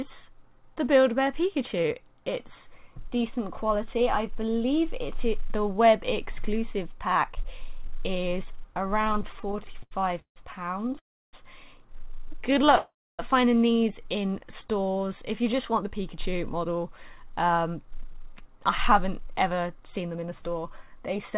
the Build Bear Pikachu. It's decent quality. I believe it's it, the web exclusive pack is around 45 pounds good luck finding these in stores. If you just want the Pikachu model, um, I haven't ever seen them in the store. They sell